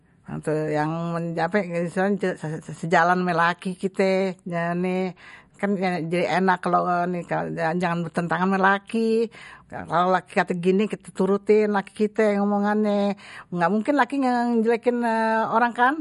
yang istilahnye sejalan ame laki kite, yang nih, kan jadi enak jangan betentangan ame laki, kalo laki kate gini kite turutin laki kite omongannye, ga mungkin laki ngejelekin orang kan,